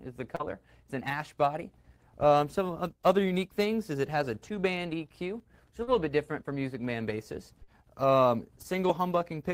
is the color, it's an ash body, um, some other unique things is it has a two-band EQ, which is a little bit different from Music Man basses. Um, single humbucking